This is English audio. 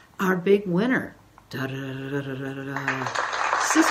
our big winner, da, da, da, Sister